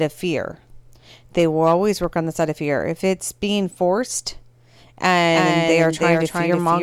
of fear. They will always work on the side of fear. If it's being forced and they are trying to fear monger